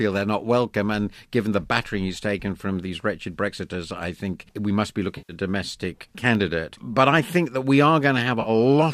feel they're not welcome, and given the battering he's taken from these wretched Brexiters, I think we must be looking domestic candidate. But I think that we are going to have a lot